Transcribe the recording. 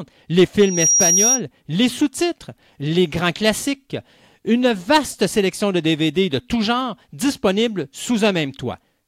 les films espagnols, les sous-titres, les grands classiques, une vaste sélection de DVD de tout genre disponible sous un même toit,